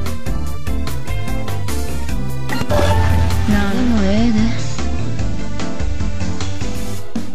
なんでもええね